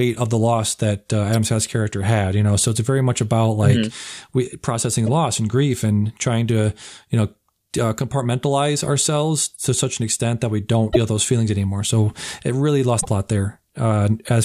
weight of the loss that uh, Adam Scott's character had. You know, so it's very much about like mm-hmm. we, processing loss and grief and trying to, you know, uh, compartmentalize ourselves to such an extent that we don't feel those feelings anymore. So it really lost plot there, uh,